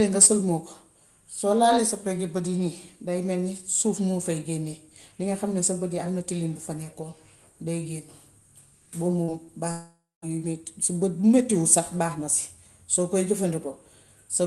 nga sëlmoo ko, soo laalee sa peri but yi nii, day mel ni suuf moo fay génnee dinga xam ne sa bët yi am na tilim bu fa nekkoon. Day génn. Boobu moom baax yuy metti. Ci bët, bu mettiwul sax baax na ci. Soo koy jëfandikoo, sa